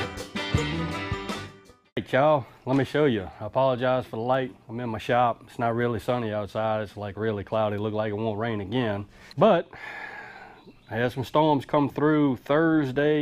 right y'all let me show you i apologize for the light i'm in my shop it's not really sunny outside it's like really cloudy look like it won't rain again but i had some storms come through thursday